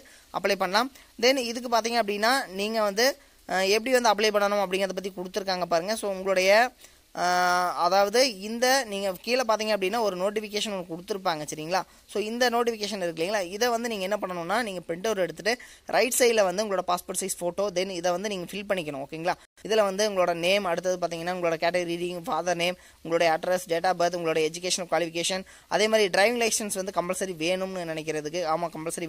apply பண்ணலாம் தென் இதுக்கு பார்த்தீங்க அப்படின்னா நீங்கள் வந்து எப்படி வந்து அப்ளை பண்ணணும் அப்படிங்கிறத பற்றி கொடுத்துருக்காங்க பாருங்கள் ஸோ உங்களுடைய அதாவது இந்த நீங்கள் கீழே பார்த்தீங்க அப்படின்னா ஒரு நோட்டிஃபிகேஷன் ஒன்று கொடுத்துருப்பாங்க சரிங்களா ஸோ இந்த நோட்டிஃபிகேஷன் இருக்கு இல்லைங்களா இதை வந்து நீங்கள் என்ன பண்ணணும்னா நீங்கள் பிரிண்ட் அவுட் எடுத்துகிட்டு ரைட் சைடில் வந்து உங்களோட பாஸ்போர்ட் சைஸ் ஃபோட்டோ தென் இதை வந்து நீங்கள் ஃபில் பண்ணிக்கணும் ஓகேங்களா இதில் வந்து உங்களோட நேம் அடுத்தது பார்த்தீங்கன்னா உங்களோட கேட்டகரி ரீடிங் ஃபாதர் நேம் உங்களுடைய அட்ரஸ் டேட் ஆஃப் பர்த் உங்களோட எஜுகேஷன் குவாலிஃபிகேஷன் அதே மாதிரி டிரைவிங் லைசன்ஸ் வந்து கம்பல்சரி வேணும்னு நினைக்கிறதுக்கு ஆமாம் கம்பல்சரி